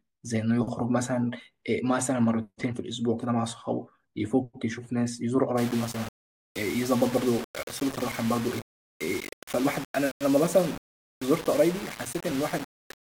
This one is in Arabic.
زي انه يخرج مثلا إيه، مثلا مرتين في الاسبوع كده مع اصحابه يفك يشوف ناس يزور قرايبه مثلا إيه، يظبط برضو صله الرحم برضو إيه، فالواحد انا لما مثلا زرت قرايبي حسيت ان الواحد